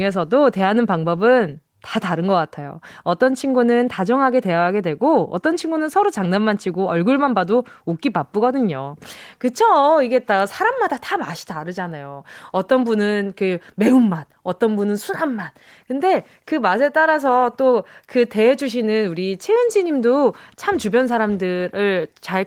중에서도 대하는 방법은 다 다른 것 같아요. 어떤 친구는 다정하게 대화하게 되고 어떤 친구는 서로 장난만 치고 얼굴만 봐도 웃기 바쁘거든요. 그쵸? 이게 다 사람마다 다 맛이 다르잖아요. 어떤 분은 그 매운맛, 어떤 분은 순한 맛. 근데 그 맛에 따라서 또 그 대해주시는 우리 채은지 님도 참 주변 사람들을 잘